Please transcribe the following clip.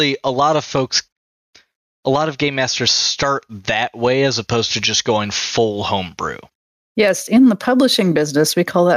a lot of folks a lot of game masters start that way as opposed to just going full homebrew. Yes, in the publishing business, we call that